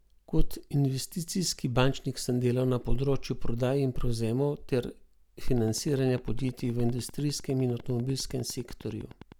Kot investicijski bančnik sem delal na področju prodaj in prevzemov ter financiranja podjetij v industrijskem in avtomobilskem sektorju.